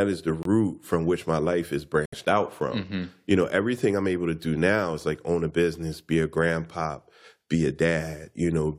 that is the root from which my life is branched out from. Mm-hmm. You know, everything I'm able to do now is like own a business, be a grandpop, be a dad, you know,